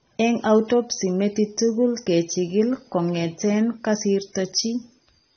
Eng' autopsy metit tugul kechigil kong'eeten kosirto chi.